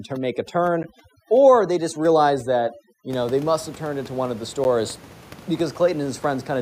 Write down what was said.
to make a turn, or they just realized that, you know, they must have turned into one of the stores because Clayton and his friends kind of